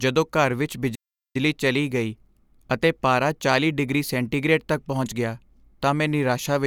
ਜਦੋਂ ਘਰ ਵਿੱਚ ਬਿਜਲੀ ਚਲੀ ਗਈ ਅਤੇ ਪਾਰਾ 40 ਡਿਗਰੀ ਸੈਂਟੀਗਰੇਡ ਤੱਕ ਪਹੁੰਚ ਗਿਆ ਤਾਂ ਮੈਂ ਨਿਰਾਸ਼ਾ